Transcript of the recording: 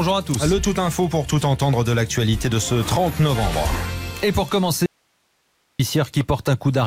bonjour à tous. Le Tout Info pour tout entendre de l'actualité de ce 30 novembre. Et pour commencer, judiciaire qui porte un coup d'arrêt